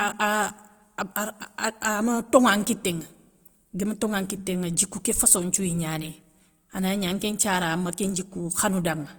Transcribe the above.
ama tonŋa an kité ŋa guéme tonŋa an kité ŋa djikou kéfosso nthiouy gnanéy anagni anké nthiara ama ké djikou khanou danŋa,